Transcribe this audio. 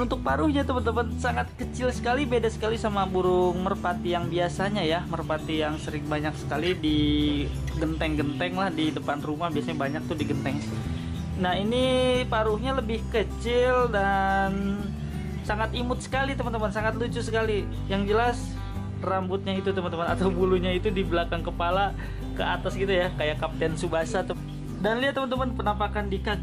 untuk paruhnya teman-teman sangat kecil sekali beda sekali sama burung merpati yang biasanya ya Merpati yang sering banyak sekali di genteng-genteng lah di depan rumah biasanya banyak tuh di genteng Nah ini paruhnya lebih kecil dan sangat imut sekali teman-teman, sangat lucu sekali. Yang jelas rambutnya itu teman-teman atau bulunya itu di belakang kepala ke atas gitu ya, kayak Kapten Subasa. Teman dan lihat teman-teman penampakan di